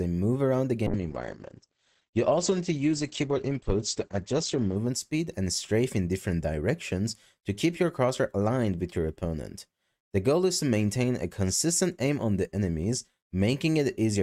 they move around the game environment. You also need to use the keyboard inputs to adjust your movement speed and strafe in different directions to keep your crosshair aligned with your opponent. The goal is to maintain a consistent aim on the enemies, making it easier